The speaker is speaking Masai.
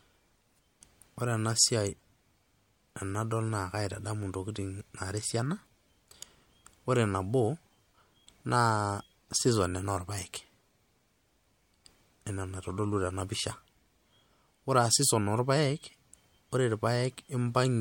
Ore enasiai enadol naa, kaitadamu ntokiting nara esiana. Ore nabo, naa season ena orpaek. Enaa enaitodolu tena pisha. Ore ah season orpaek, ore irpaek impang'ie,